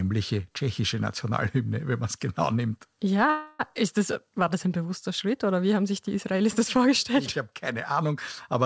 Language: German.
heimliche tschechische Nationalhymne, wenn man es genau nimmt. Ja, ist das, war das ein bewusster Schritt oder wie haben sich die Israelis das vorgestellt? Ich habe keine Ahnung, aber